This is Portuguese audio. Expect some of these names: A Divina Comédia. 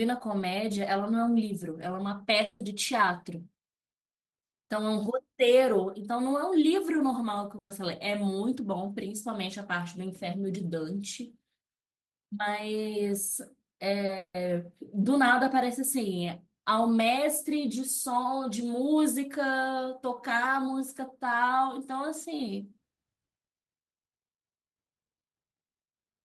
Comédia, ela não é um livro, ela é uma peça de teatro. Então é um roteiro, então não é um livro normal que você lê. É muito bom, principalmente a parte do Inferno de Dante. Mas é, do nada aparece assim, ao mestre de som, de música, tocar música tal. Então, assim,